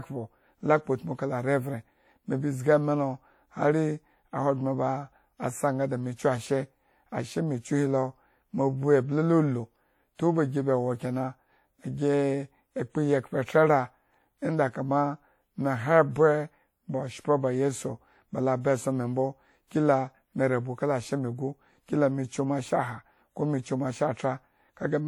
lakpo utmu kala revrend me ba zgi amii lo hari ahogbren basa nga da kyuashe, asheme kyu he lo mo vbu eble lo uluu. Tu ba gi be wo kena agi e kpo iyi ekhpetrera, emba kama me ha ebre ba oshpa yesu, bala ba esson mbo. kila me rabukala ashe gu, kila me kyu moasheha ko me kyu moashetra ka ge